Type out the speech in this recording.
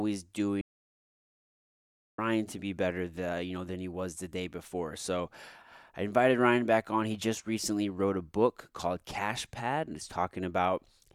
always doing trying to be better the you know than he was the day before. So I invited Ryan back on. He just recently wrote a book called Cash Pad, and it's talking about